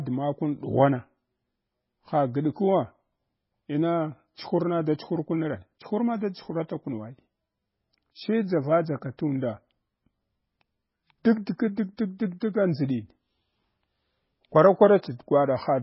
makun ɗughwana ha gaɗkuwa ina chuhurna da chuhurka re chuhurma da chuhurata kunwa ai she dgavadʒaka tunda dakdka dak dak dak daka ndʒɗin kwarakwa rats t’ gwada ha